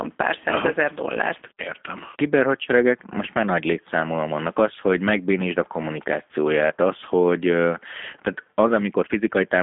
pár százezer dollárt. Értem. Kiberhadseregek most már nagy létszámúan vannak. Az, hogy megbénítsd a kommunikációját, az, hogy tehát az, amikor fizikai